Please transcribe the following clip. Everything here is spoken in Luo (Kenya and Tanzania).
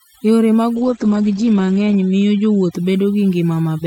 Yore mag wuoth mag ji mang'eny miyo jowuoth bedo gi ngima maber.